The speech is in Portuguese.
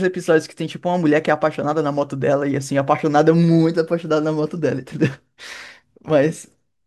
episódios que tem, tipo, uma mulher que é apaixonada na moto dela, e assim, apaixonada, muito apaixonada na moto dela, entendeu? Mas.